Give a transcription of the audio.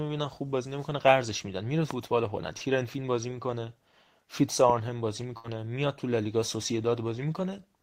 میبینن خوب بازی نمیکنه قرضش میدن میره فوتبال هلند هیرنفین بازی میکنه فیتس آرنهم بازی میکنه میاد تو لالیگا سوسییداد بازی میکنه